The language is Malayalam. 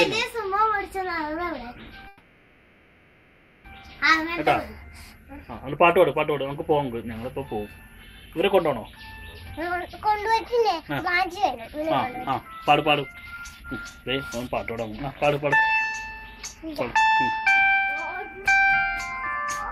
കേട്ടാ ആ അത് പാട്ട് പാടും പാട്ട് പാടും നമുക്ക് പോകാം ഞങ്ങളിപ്പോ പോവും ഇവരെ കൊണ്ടുപോണോ ആ പാട് പാടും പാട്ടോടാ പാട് പാടും പാടും